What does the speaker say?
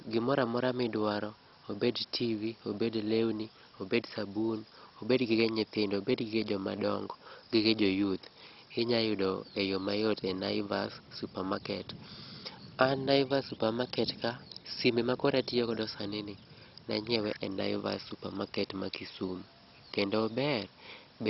gimora amora modwaro, obed tv , obed lewni, obed sabun, obed gige nyithindo, obed gige jomadongo, gige jo youth inyayudo e yoo mayot e Naivas supermarket. An Naivas supermarket ka, sime makoro atiyogodo sani ni, nanyiewe e Naivas suoermarket ma Kisumu, kendo ober